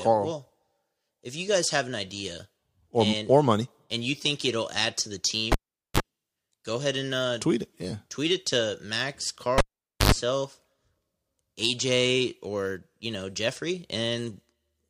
or Carl. Well, if you guys have an idea or and, or money and you think it'll add to the team, go ahead and uh, tweet it. Yeah, tweet it to Max, Carl, myself, AJ, or you know Jeffrey, and